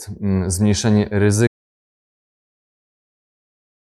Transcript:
mm, zmniejszenie ryzyka